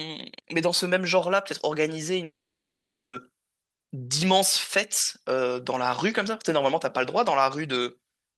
mais dans ce même genre-là, peut-être organiser de d'immense fête euh, dans la rue comme ça. Tu sais, normalement, t'as pas le droit dans la rue de